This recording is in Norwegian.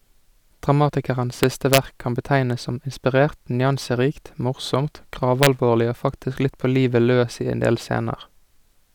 Dramatikerens siste verk kan betegnes som inspirert, nyanserikt, morsomt, gravalvorlig og faktisk litt på livet løs i en del scener.